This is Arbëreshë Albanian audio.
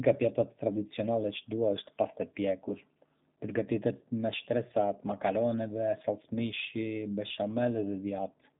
të isha i gatshëm të provoja mishin sintetik, specialmenti sepse mund të jetë një zgjidhje e qëndrueshme për të reduktuar ndikimin mjedisor të alevamentrat intensive.